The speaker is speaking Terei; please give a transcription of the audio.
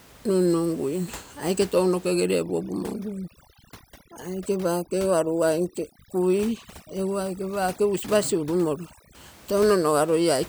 Numnumguino, aike tounoke gere opu opumonguino aike pakego arugainke kui egu aike pake usipasi um urumoro. Touno noga love aike